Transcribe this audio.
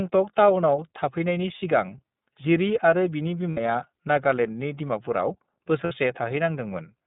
गेंटक टाउनआव थाफैनायनि सिगां जिरि आरो बिनि बिमाया नागालेण्डनि डिमापुराव बोसोरसे थाहैनांदोंमोन